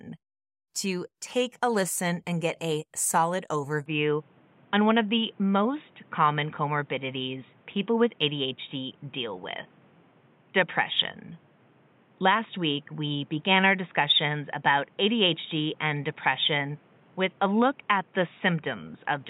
to take a listen and get a solid overview on one of the most common comorbidities people with ADHD deal with depression. Last week, we began our discussions about ADHD and depression with a look at the symptoms of